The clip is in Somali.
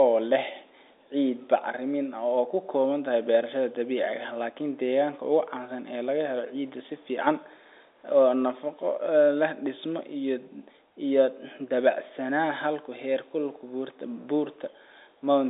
oo leh ciid bacrin ah oo ku habboon beerashada dabiiciga ah. Laakiin deeganka ugu caansan ee laga helo ciidda ugu tayada fiican marka la eego nafaqo, dhismo iyo dabacsanaan, waa dhulka ku yaalla hareeraha buurta Mount